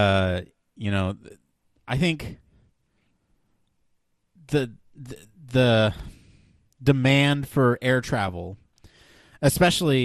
uh, you know, I think the, the the demand for air travel, especially